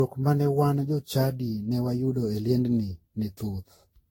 ma ne wan jochadi ne wayudo e liendni ne thoth.